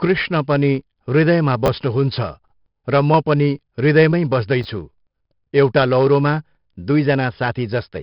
कृष्ण पनि हृदयमा बस्नुहुन्छ, र म पनि हृदयमै बस्दै छु, एउटा लौरोमा दुईजना साथी जस्तै।